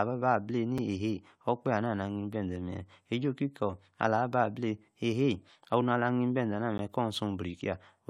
ala-ba-baa blaney-ni eheea. okpehe-anaa. naa aním-íbeȝe-mee yaa. ējīe oki-kor ala-aba blanye. eheea. onu ala. aním-beȝe-anaa mee. kor isuu. breey tiaa